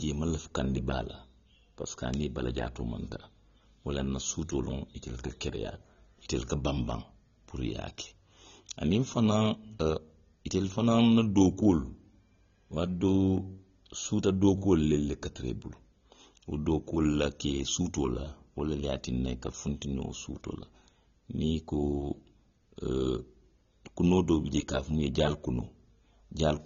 jee i maŋ lafi kandi baa la parisiko a niŋ i balajaatoo maŋ taa. Wo lanna suutooitelu ka kereyaa, itelu kabanbaŋ puru i ye a ke. Aniŋ fanaŋ, o itelu fanaŋ na dookuolu. waati doo, suuta dookuolu lelu ka tara i bulu, wo dookuolu la kee suutoo la. wolu le ye a tinna i ka funti noo suutoo la. Niŋ i ko. oo. kunoo doo bi jee i ka a fo miŋ jaali kunoo, jaali